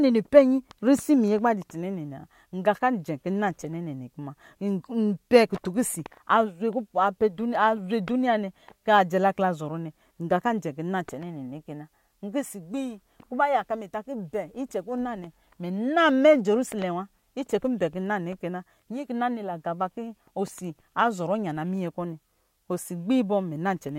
ni nipɛnyi risin minyɛ kɔ̄ ba di cɛnɛ ngā kɔ̄ ā jɛn kɔ̄ na cɛnɛ nɛ kɛna npɛɛ kutɔ̄ si a zwe duniya kajɛlɛ kila zɔrɔ nɛ, nkisi gbit kiba yaka mɛ taki bɛ icɛ kɔ̄ ɔ̄ nanɛ, mɛ namɛ jɔrisɛlɛ icɛ kin bɛ kin na nɛ kɛ na nyi kɔ̄ na ni nagi bakin osi azɔrɔ yana minyɛ kɔ̄ nɛ osi gbii bɔ mɛ na mɛ cɛ nɛ